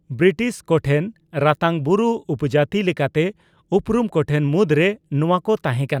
British ᱠᱚᱴᱷᱮᱱ ᱨᱟᱛᱟᱝ ᱵᱩᱨᱩ ᱩᱯᱚᱡᱟᱹᱛᱤ ᱞᱮᱠᱟᱛᱮ ᱩᱯᱨᱩᱢ ᱠᱚᱴᱷᱮᱱ ᱢᱩᱫᱽᱨᱮ ᱱᱚᱣᱟᱠᱚ ᱛᱟᱦᱮᱸ